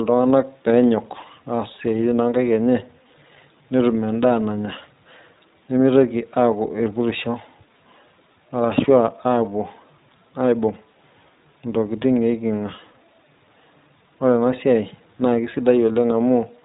iltung'anak peenyok aas isiaitin onkaik enye netum endaa nanya nemitoki aaku irpurisho arashua aapuo aibung intokiting eiking'a ore ena siai naa kisidai oleng amu